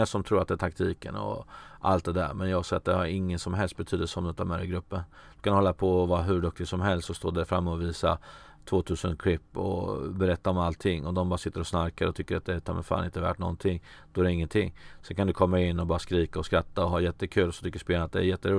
som tror att det är taktiken och allt det där. Men jag säger att det har ingen som helst betydelse om du tar med dig gruppen. Du kan hålla på och vara hur duktig som helst och stå där framme och visa 2000 klipp och berätta om allting och de bara sitter och snarkar och tycker att det är fan inte värt någonting. Då är det ingenting. Sen kan du komma in och bara skrika och skratta och ha jättekul så tycker spelarna att det är jätteroligt